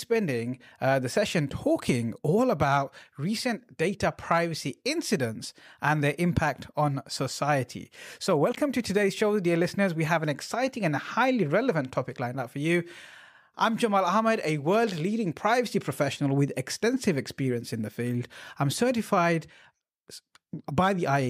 spending uh, the session talking all about recent data privacy incidents and their impact on society. So, welcome to today's show, dear listeners. We have an exciting and highly relevant topic lined up for you. I'm Jamal Ahmed, a world leading privacy professional with extensive experience in the field. I'm certified by the